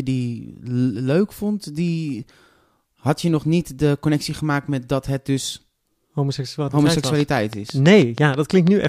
die leuk vond, die had je nog niet de connectie gemaakt met dat het dus homoseksualiteit, homoseksualiteit is. Nee, ja, dat klinkt nu